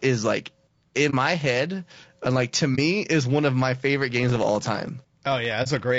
is like in my head and like to me is one of my favorite games of all time. Oh yeah, that's a great